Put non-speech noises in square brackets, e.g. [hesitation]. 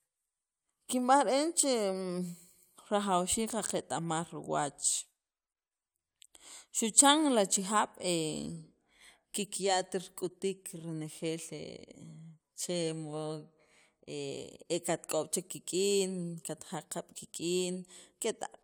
kinb'aj re'en che rajawxiik qaqeta'maj riwach, xu' chan li achejaaab' [hesitation] kikya't rik'utiik renejeel [hesitation] che mod [hesitation] e katk'ob' chek kik'in katjaqab' kik'in qet-